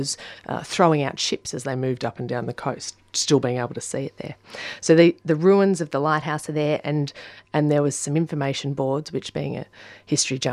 uh, throwing out ships as they moved up and down the coast, still being able to see it there. So the, the ruins of the lighthouse are there, and and there was some information boards, which being a history